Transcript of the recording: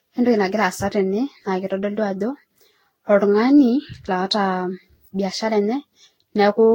entoki nagira aasa tene naa kitodolu ajo oltung'ani loota biashara neeku